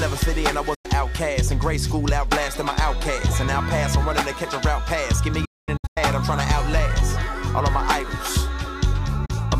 7th City and I was outcast. In grade school, outblasting my outcasts. And now pass, I'm running to catch a route pass. Give me a pen and a pad, I'm trying to outlast all of my idols.